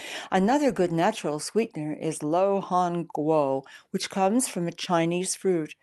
Another good natural sweetener is lo han guo, which comes from a Chinese fruit.